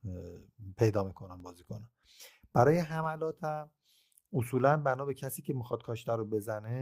پیدا میکنن بازی کنن برای حملاتم اصولا بنا به کسی که میخواد کاشته رو بزنه